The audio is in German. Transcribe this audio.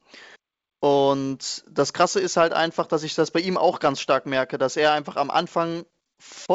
Und das Krasse ist halt einfach, dass ich das bei ihm auch ganz stark merke, dass er einfach am Anfang voll